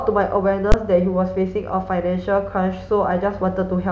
to my awareness that he was facing a financial crunch so I just wanted to help